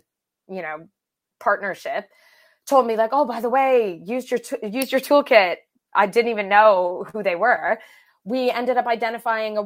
you know, partnership told me like, oh, by the way, use your t- use your toolkit. I didn't even know who they were. We ended up identifying a